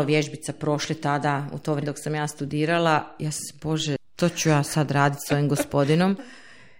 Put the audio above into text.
vježbica prošli tada u to vrijeme dok sam ja studirala, ja sam, bože, što ću ja sad raditi s ovim gospodinom?